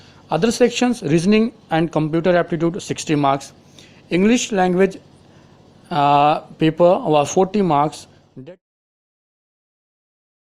other sections reasoning and computer aptitude 60 marks. English language uh, paper was uh, 40 marks. Data interpretation or uh,